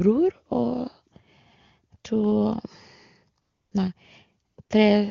bror og to nei tre